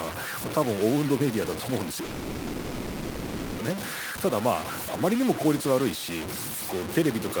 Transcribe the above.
ば、多分オウンドメディアだと思うんですよね。ただまあ、あまりにも効率悪いし、こうテレビとか